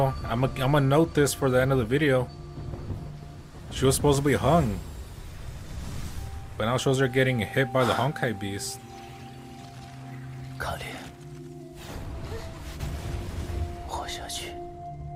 I'm gonna note this for the end of the video. She was supposed to be hung. But now shows her getting hit by the Honkai Beast.